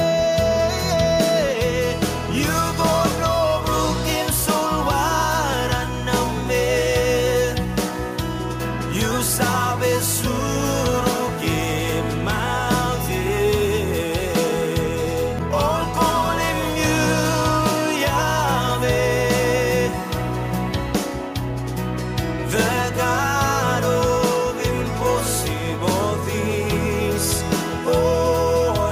Jesus.